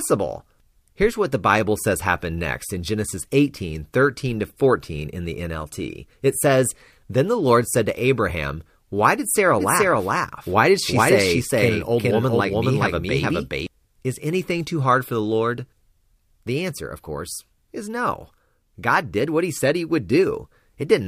impossible. Here's what the Bible says happened next in Genesis 18 13 to 14 in the NLT. It says, Then the Lord said to Abraham, why did Sarah laugh? Why did she say, Can an old woman like me have a baby? Is anything too hard for the Lord? The answer, of course, is no. God did what he said he would do. It didn't